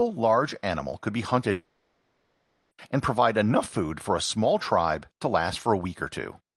large animal could be hunted and provide enough food for a small tribe to last for a week or two.